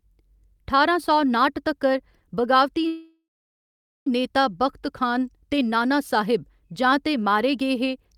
ठारां सौ नाठ तक्कर, बगावती नेता बख्त खान ते नाना साहिब जां ते मारे गे हे